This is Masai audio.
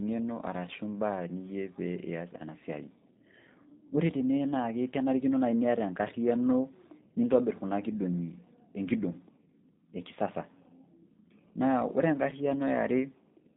ng'eno arashu imbaa niyieu pee ias ena siai. Ore tene naake kenarikino nai niata enkarriyano nintobirr kuna kidong'i, enkidong' e kisasa, naa ore enkarriyano e are